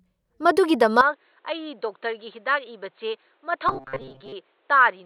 ꯃꯗꯨꯒꯤꯗꯃꯛ ꯑꯩ ꯗꯣꯛꯇꯔꯒꯤ ꯍꯤꯗꯥꯛ ꯏꯕ ꯆꯦ ꯃꯊꯧ ꯀꯔꯤꯒꯤ ꯇꯥꯔꯤꯅꯣ?